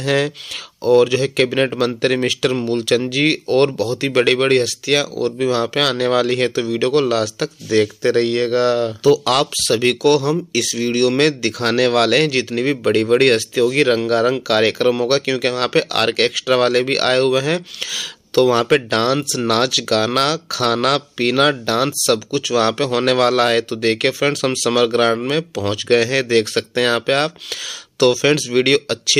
हैं और जो है कैबिनेट मंत्री मिस्टर मूलचंद जी और बहुत ही बड़ी बड़ी हस्तियां और भी वहां पे आने वाली है तो वीडियो को लास्ट तक देखते रहिएगा तो आप सभी को हम इस वीडियो में दिखाने वाले हैं जितनी भी बड़ी बड़ी हस्ती होगी रंगारंग कार्यक्रम होगा क्योंकि वहाँ पे आर्क एक्स्ट्रा वाले भी आए हुए हैं तो वहाँ पे डांस नाच गाना खाना पीना डांस सब कुछ वहाँ पे होने वाला है तो देखिए फ्रेंड्स हम समर ग्राउंड में पहुँच गए हैं देख सकते हैं यहाँ पे आप तो फ्रेंड्स वीडियो अच्छी